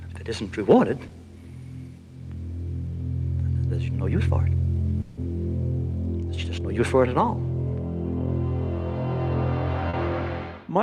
If it isn't rewarded, no use for it. There's just no use for it at all. My